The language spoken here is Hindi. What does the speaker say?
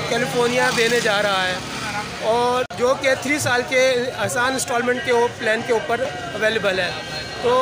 कैलिफोर्निया देने जा रहा है और जो कि थ्री साल के आसान इंस्टॉलमेंट के प्लान के ऊपर अवेलेबल है तो